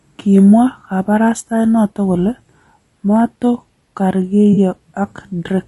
Kimwo kabarastaenoto kole: "Mato gargeiyo ak Drake".